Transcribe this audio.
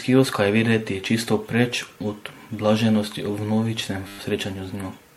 kioska je videti čisto preč od blaženosti ob vnovičnem srečanju z njo.